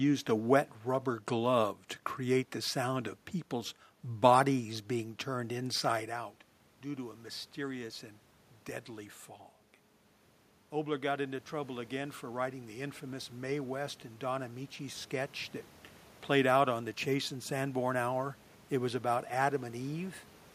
used a wet rubber glove to create the sound of people's bodies being turned inside out due to a mysterious and deadly fog. Oboler got into trouble again for writing the infamous Mae West and Don Ameche sketch that played out on the Chase and Sanborn Hour. It was about Adam and Eve.